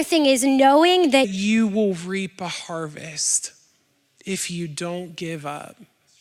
thing is knowing that you will reap a harvest if you don't give up.